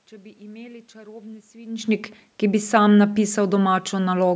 če bi imeli čarobni svinčnik, ki bi sam napisal domačo nalogo?